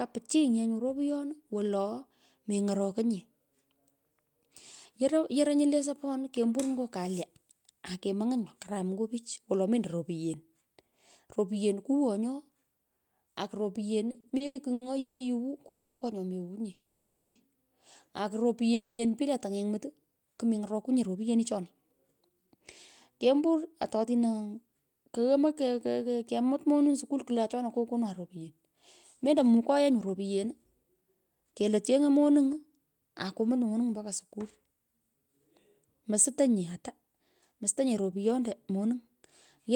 pichiy ropyon wolo meny’orokenye. Voroi nyu le sopon, kembur nyo kalya, akemony’onyi nyo karam nyo pich wolo mendo ropyen. Ropyen kuwonyoo, aku ropyen mi kigh nyo yiu ango nyo meunye, aku ropyen kila ptany’eny mot, kumeny’okonye ropyenichoni kembur, ato otino, koyomoi ke ke l kemut monung school, kulo achona kokonwan ropyen. Mendo moku yee nyu ropyen, kelo cheny’oi monung aku mut moniny mpaka skul. Mosutonye ata, musutonye ropyondo moning,